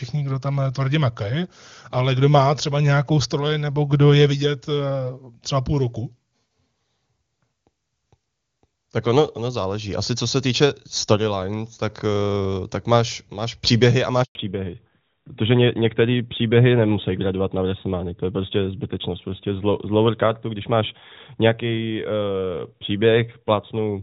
všichni, kdo tam tvrdě makají, ale kdo má třeba nějakou stroj nebo kdo je vidět třeba půl roku? Tak ono, ono záleží. Asi co se týče storyline, tak, tak máš, máš příběhy a máš příběhy. Protože ně, některé příběhy nemusí gradovat na Wrestlemania, to je prostě zbytečnost. Prostě z, z lower kartu, když máš nějaký uh, příběh, plácnu,